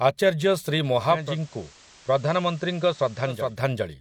ଆଚାର୍ଯ୍ୟ ଶ୍ରୀ ମହାପ୍ରଜ୍ଞଜୀଙ୍କୁ ପ୍ରଧାନମନ୍ତ୍ରୀଙ୍କ ଶ୍ରଦ୍ଧାଞ୍ଜଳି ।